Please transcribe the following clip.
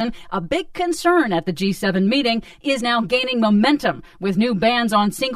a big concern at the G7 meeting, is now gaining momentum with new bans on single